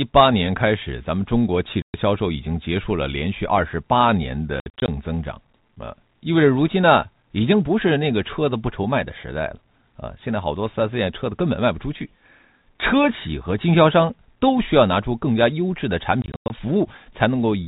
一八年开始，咱们中国汽销售已经结束了连续二十八年的正增长，啊，意味着如今呢，已经不是那个车子不愁卖的时代了，啊，现在好多四 S 店车子根本卖不出去，车企和经销商都需要拿出更加优质的产品和服务，才能够